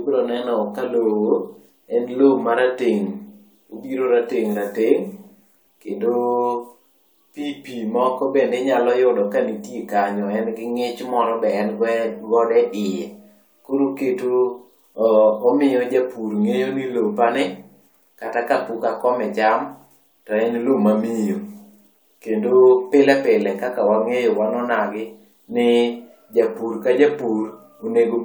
ibiro neno ka lowo en lowo marateng',obiro rateng' rateng',kendo pi pi moko be inyalo yudo ka nitie kanyo, en gi ng'ich moro be en go e iye. Koro oketo, omiyo japur ng'eyo ni to be lopani kata ka akome cham to en lowo mamiyo, kendo pilepile kaka wang'eyo wan onagi ni japur ka japur onego